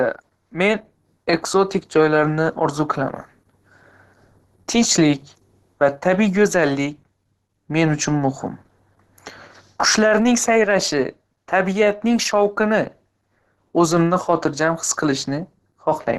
men ekzotik joylarni orzu qilaman. Tinchlik va tabiiy go'zallik men uchun muhim. Qushlarning sayrashi, tabiatning shovqini. O'zimni xotirjam his qilishni xohlayman.